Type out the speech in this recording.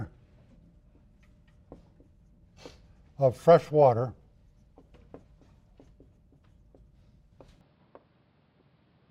of fresh water